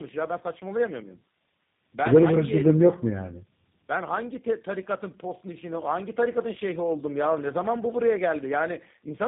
Ya ben saçmalayamıyor muyum? Ben Böyle hangi, özgürlüğüm yok mu yani? Ben hangi te- tarikatın post nişini, hangi tarikatın şeyhi oldum ya? Ne zaman bu buraya geldi? Yani